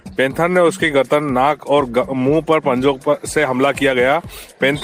panther ने उसकी गर्दन नाक और मुंह पर पंजों पर से हमला किया गया पेंथर